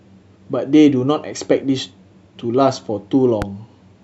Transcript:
but they do not expect this to last for too long